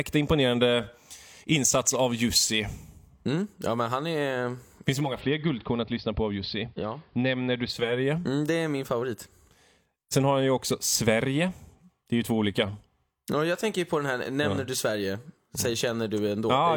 mäkta imponerande insats av Jussi. Mm. Ja, men han är... Det finns ju många fler guldkorn att lyssna på av Jussi. Ja. Nämner du Sverige? Mm, det är min favorit. Sen har han ju också Sverige. Det är ju två olika. Ja, jag tänker ju på den här Nämner du Sverige? Säg känner du ändå. Ja,